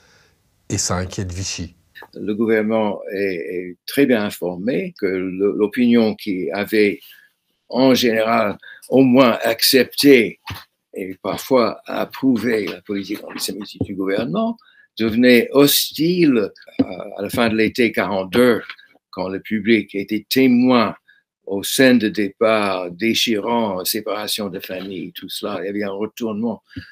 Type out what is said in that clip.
et ça inquiète Vichy. Le gouvernement est très bien informé que l'opinion qui avait en général, au moins accepté et parfois approuvé la politique antisémitique du gouvernement, devenait hostile à la fin de l'été 42, quand le public était témoin aux scènes de départ déchirant, séparation de famille, tout cela. Il y avait un retournement